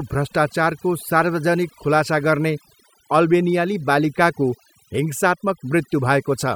भ्रष्टाचारको सार्वजनिक खुलासा गर्ने अल्बेनियाली बालिकाको हिंसात्मक मृत्यु भएको छ।